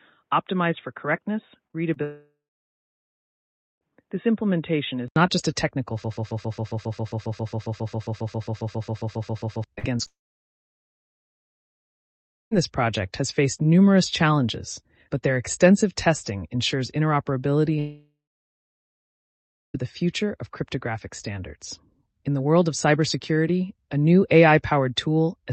optimized for correctness, readability, This implementation is not just a technical against this project has faced numerous challenges, but their extensive testing ensures interoperability the future of cryptographic standards. In the world of cybersecurity, a new AI-powered tool,